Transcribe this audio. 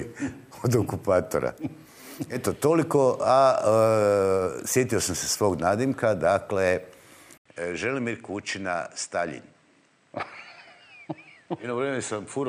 od okupatora. Eto, toliko, a e, sjetio sam se svog nadimka, dakle, e, Želimir Kućina, I na vrijeme sam furo